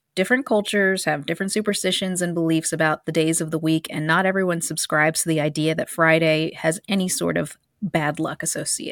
Different cultures have different superstitions and beliefs about the days of the week, and not everyone subscribes to the idea that Friday has any sort of bad luck associated